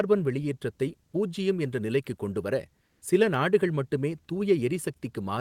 carbon வெளியேற்றத்தை பூஜ்யம் என்ற நிலைக்குக் கொண்டுவர, சில நாடுகள் மட்டுமே தூயஎரிசக்திக்கு